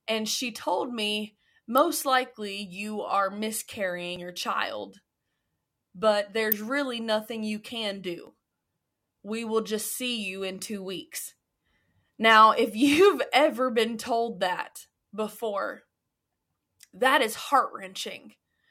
And she told me most likely you are miscarrying your child, but there's really nothing you can do we will just see you in two weeks. Now, if you've ever been told that before, that is heart wrenching